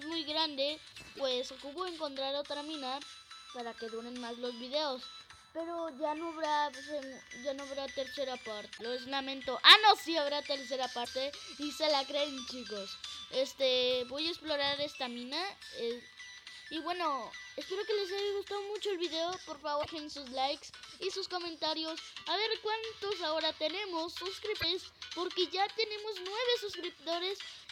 es muy grande pues ocupo encontrar otra mina para que duren más los videos. Pero ya no habrá pues, ya tercera parte. Los lamento. Ah, no, sí habrá tercera parte y se la creen, chicos. Este, voy a explorar esta mina. Eh, y bueno, espero que les haya gustado mucho el video. Por favor dejen sus likes y sus comentarios. A ver cuántos ahora tenemos suscriptores. Porque ya tenemos nueve suscriptores